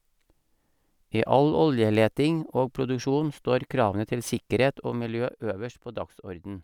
I all oljeleting og -produksjon står kravene til sikkerhet og miljø øverst på dagsordenen.